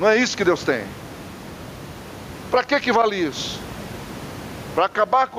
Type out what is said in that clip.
Não é isso que Deus tem. Para que, que vale isso? Para acabar